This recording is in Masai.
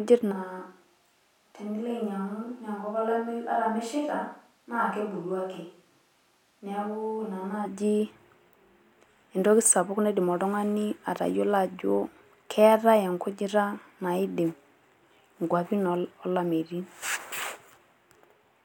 inkujit naa tenilo ainyiang`u naa kop olameyu, ata meshaita naa kebulu ake. Niaku ina naaji entoki sapuk naidim oltung`ani atayiolo ajo keetae enkujita naidim nkuapi oolameyutin.